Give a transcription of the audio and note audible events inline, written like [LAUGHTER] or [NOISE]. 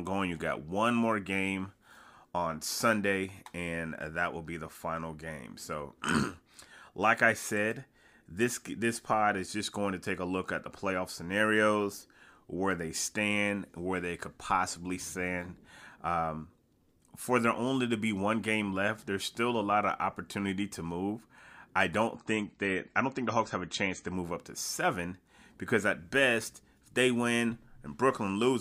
going. You got one more game on Sunday, and uh, that will be the final game. So, [CLEARS THROAT] like I said, this this pod is just going to take a look at the playoff scenarios, where they stand, where they could possibly stand. Um, for there only to be one game left, there's still a lot of opportunity to move. I don't think that I don't think the Hawks have a chance to move up to seven because at best, if they win and Brooklyn